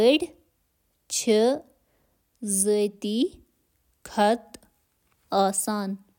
چھِ۔